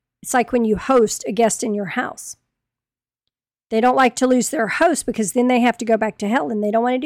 It's like when you host a guest in your house. They don't like to lose their host because then they have to go back to hell and they don't want to do